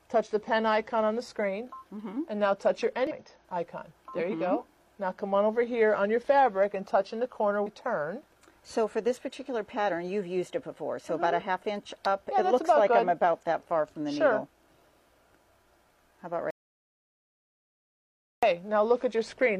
touch the pen icon on the screen, mm -hmm. and now touch your ending point icon. There mm -hmm. you go. Mm-hmm. Now come on over here on your fabric and touch in the corner turn. So for this particular pattern, you've used it before, so mm -hmm. about a mm-hmm. half inch up. Yeah, it looks like good. I'm about that far from the sure. needle. How about right Okay, now look at your screen.